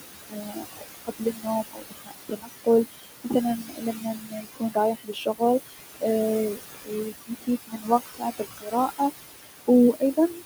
اي- قبل النوم، او اثناء التنقل مثلا لمن يكوم رايح للشغل، ايي- يفيد من وقته بالقراءة و ايضا- ايي-